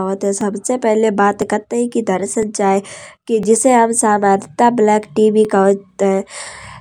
होत है। सबसे पहिले बात करत है ही। किधर से चाय जिसे हम सामान्यता ब्लैक टी भी कहुत है।